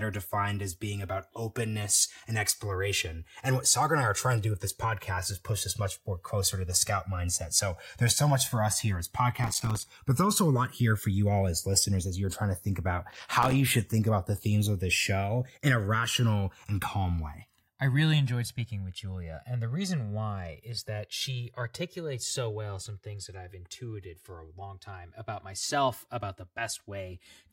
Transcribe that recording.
defined as being about openness and exploration. And what Saagar and I are trying to do with this podcast is push this much more closer to the scout mindset. So there's so much for us here as podcast hosts, but there's also a lot here for you all as listeners as you're trying to think about how you should think about the themes of this show in a rational and and calm way. I really enjoyed speaking with Julia, and the reason why is that she articulates so well some things that I've intuited for a long time about myself, about the best way